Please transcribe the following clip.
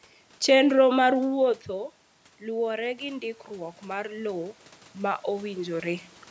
Chenro mag wuotho ​​luwore gi ndikruok mar lowo ma owinjore.